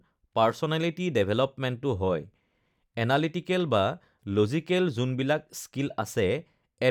personality ডেভেলপমেণ্টো হয়, analytical বা লজিকেল যোনবিলাক স্কিল আছে,